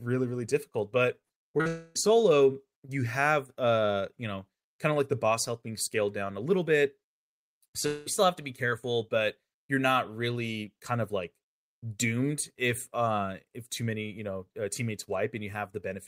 really really difficult but whereas solo you have uh you know kind of like the boss health being scaled down a little bit. So still have to be careful, but you're not really kind of like doomed if uh if too many you know uh, teammates wipe and you have the benefit